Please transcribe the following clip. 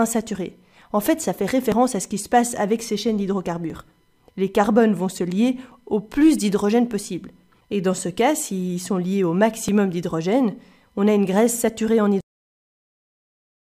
insaturée. En fait, ça fait référence à ce qui se passe avec ces chaînes d'hydrocarbures. Les carbones vont se lier au plus d'hydrogène possible. Et dans ce cas, s'ils sont liés au maximum d'hydrogène, on a une graisse saturée en